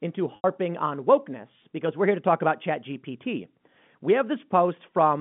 into harping on wokeness because we're here to talk about ChatGPT. We have this post from